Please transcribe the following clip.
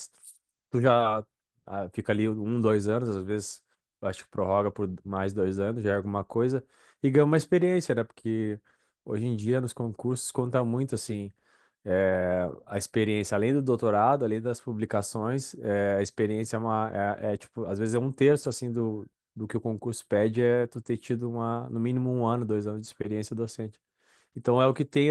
tu já ah, fica ali um, dois anos, às vezes eu acho que prorroga por mais dois anos, já é alguma coisa e ganha uma experiência, né? Porque hoje em dia nos concursos conta muito assim. É, a experiência, além do doutorado, além das publicações, é, a experiência é, uma, é, é, tipo, às vezes é um terço assim do, do que o concurso pede é tu ter tido uma, no mínimo um ano, dois anos de experiência docente. Então é o que tem